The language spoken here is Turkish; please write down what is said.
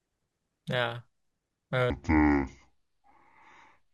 Ya Evet evet.